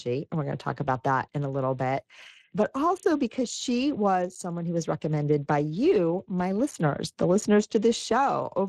And we're going to talk about that in a little bit. But also because she was someone who was recommended by you, my listeners, the listeners to this show over